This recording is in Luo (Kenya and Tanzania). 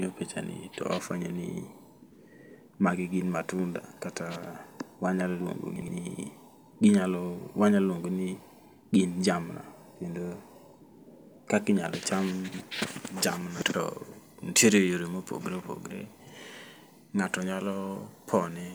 picha ni to wafwenyo ni magi gin matunda, kata wanya luongo gi ni, ginyalo wanya luongo gi ni gin jamna. Kendo kakinyalo cham jamna to ntiere yore mopogre opogre. Ng'ato nyalo pone